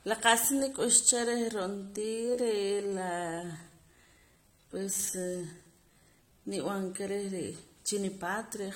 la qa'sa nik'ux cha reh ro'ntii ree' laa pues nib'an ka re'ee chi nipaat re'